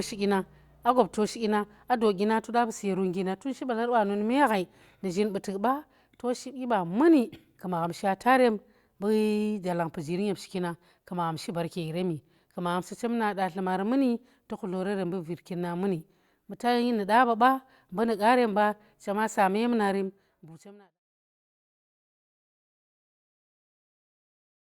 shi dyi nang, to shi dyi nang to shi dyi nang aa gap to shi dyi nang, aa do dyi nang to da ba si ye rungi nang, tun shi balar banu nu me ghai, nuzhin bu tuk ba, to shi ba muni magham shate rem mbu dalang pujiri nyem shiki nang ku magham shi baarke yeremi, ku magham sa chem na datli maari muni tu khutle reren mbu virkirna muni, mbu tayi nu da ba ba, mbu mu qa remba chema sa munerem bu chem na datli maari muni nga kuna nga kuna nga kuna.